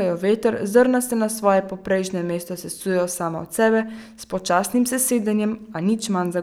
jo veter, zrna se na svoje poprejšnje mesto sesujejo sama od sebe, s počasnim sesedanjem, a nič manj